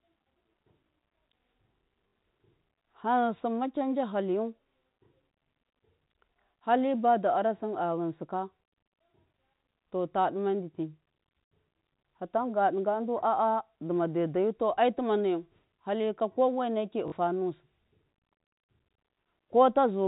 simma chanja haliyu hali badu arasini a ghinsika to ta dima di ti fatan ga digatu a. a duma daidayu aituma nayau halika kowe neki ifa nusu kota